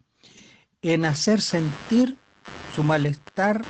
en hacer sentir su malestar